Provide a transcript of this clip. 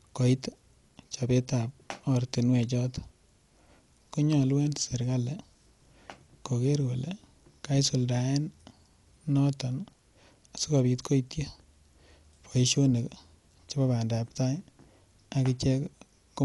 koit chobetab ortinwechoton ko nyolu en serkali koger kole kaisuldaen noton asikobit koityi boisionik chebo bandap tai agichek